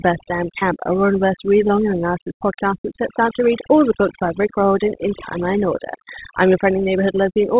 Best Damn Camp, a Riordanverse read-along and analysis podcast that sets out to read all the books by Rick Riordan in timeline order. I'm your friendly neighbourhood lesbian